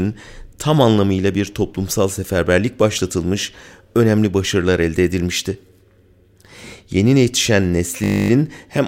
tam anlamıyla bir toplumsal seferberlik başlatılmış, önemli başarılar elde edilmişti. Yeni yetişen neslin hem